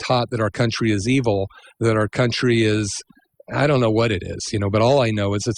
taught that our country is evil, that our country is I don't know what it is, you know, but all I know is it's